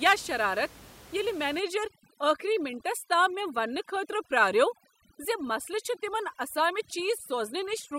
شرارت ییلِہ منیجر ٲخری منٹس تام مےٚ وننہٕ خٲطرٕ پراریوو زِ مسلہٕ چھ تِمن اسامہِ چیز سوزنہٕ نش